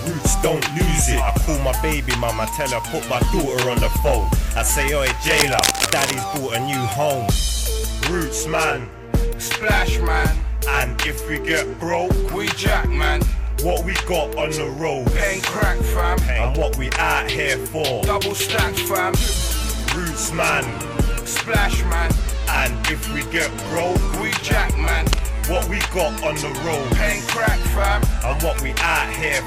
roots don't lose it. I call my baby mama, tell her put my daughter on the phone. I say, oi jailer, daddy's bought a new home. Roots man, splash man. And if we get broke, we jack man. What we got on the road? Pen crack fam. And what we out here for? Double stack fam. Roots man. Splash man. And if we get broke, we jack man. What we got on the road? Pen crack fam. And what we out here